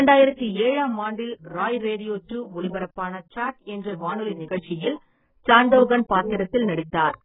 இரண்டாயிரத்தி ஏழாம் ஆண்டில் ராய் ரேடியோ டூ ஒளிபரப்பான 'சாட்' என்ற வானொலி நிகழ்ச்சியில் சாண்டோகன் பாத்திரத்தில் நடித்தார்.